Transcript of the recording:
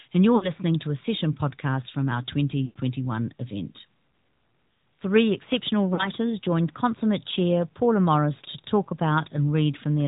and you're listening to a session podcast from our 2021 event. Three exceptional writers joined consummate chair Paula Morris to talk about and read from their